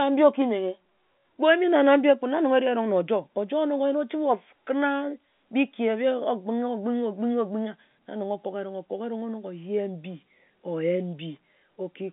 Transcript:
mbi oki menghe kpe oyim-mi nan nan. Nna nong ehri na ojor. Onok oyen-na Ochibe ohkona biki ehbi ogingh ogingha na nong okok, onok oyeh mbi, oyen mbi, oki